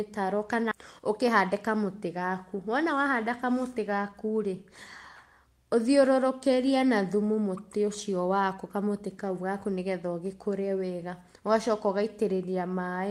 mĩtaro kana ũkĩhande kamũtĩ gaku. Wona wahanda kamũtĩ gaku rĩ, ũthiũrũkĩrie na thumu mũtĩ ũcio waku, kamũti kau gaku nĩgetha ũgĩkũre wega, ũgacoka ũgaitĩrĩria maĩ,